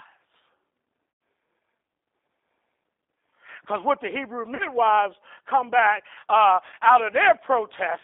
midwives. Because what the Hebrew midwives come back uh, out of their protests,